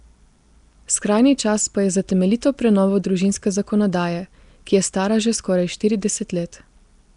Skrajni čas pa je za temeljito prenovo družinske zakonodaje, ki je stara že skoraj štirideset let.